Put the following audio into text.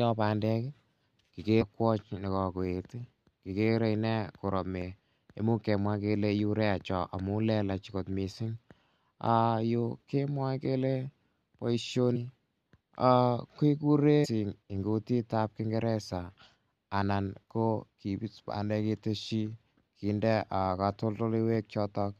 yo pandek i, kikere kwony ne ka koet i, kikere ine korame, imuch kemwa kele urea cho amu lelach kot missing'. Yu kemwae kele poishoni kekure dressing eng' kutit ap kingeresa anan ko kipis anan keteschi kinde katoltoloiwek chotok